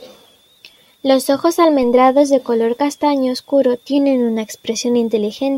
Los ojos almendrados de color castaño oscuro tienen una expresión inteligente